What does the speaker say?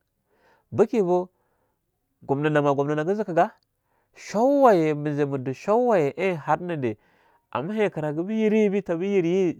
beke bo gumninama gumnagah zikega, shouwayi ma ze ma du showayida ein har na deh am hikirah be yira yibi tabe yir yi